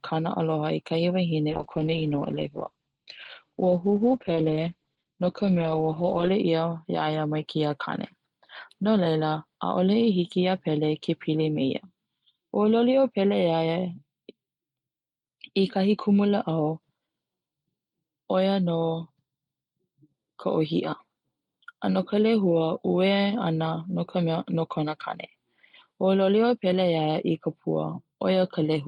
kana aloha i kahi wahine o kona inoa o lehua, ua huhu o pele no ka mea ua hoʻole ia iaia mai keia kane, no laila ʻaʻole i hiki ia pele ke pili meia, ua loli o pele iaia o kahi kumulaʻau, a no ka lehua uē ana no kona kane, ua loli o pele iaia i kahi pua ʻo ia no ka lehua.